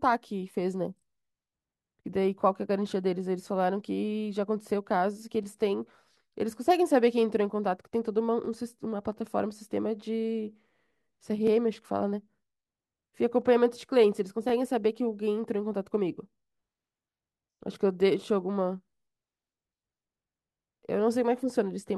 que fez, né? E daí, qual que é a garantia deles? Eles falaram que já aconteceu casos que eles têm. Eles conseguem saber quem entrou em contato, que tem toda uma, um sis- uma plataforma, um sistema de CRM, acho que fala, né? De acompanhamento de clientes. Eles conseguem saber que alguém entrou em contato comigo. Acho que eu deixo alguma. Eu não sei como é que funciona. Eles têm